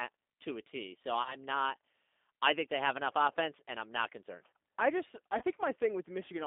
to a T. So I'm not. I think they have enough offense, and I'm not concerned. I just I think my thing with Michigan